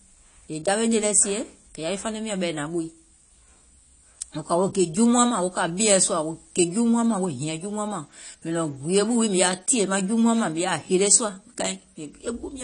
è jawe nìì lɛ sie, kɛ̀ yàwi faniŋ miɔ̀ŋ yè ɓɛìŋ hnȧŋ ɓùi, wò kɔ̀ȧ wo gè juumuaŋ mȧŋ, wò kɔ̀ȧ ɓieɛ̀ wo gè juumuaaŋ mȧŋ wo hìȧŋ juumuaŋ mȧŋ, mìŋ gùùyè ɓù wiiŋ mìŋ yaȧ tììyè juumuaŋ mȧŋ mìŋ yaȧ hìlè sùȧ kaiŋ